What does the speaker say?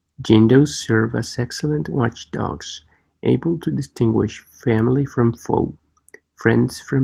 Jindos serve as excellent watchdogs, able to distinguish family from foe, friends from